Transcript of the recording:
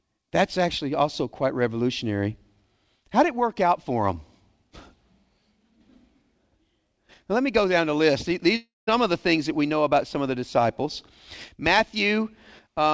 That's actually also quite revolutionary. How'd it work out for them? Let me go down the list. These some of the things that we know about some of the disciples. Matthew um,